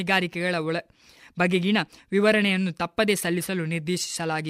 ಹೊಣೆಗಾರಿಕೆಗಳ ಒಳ ಬಗೆಗಿನ ವಿವರಣೆಯನ್ನು ತಪ್ಪದೇ ಸಲ್ಲಿಸಲು ನಿರ್ದೇಶಿಸಲಾಗಿದೆ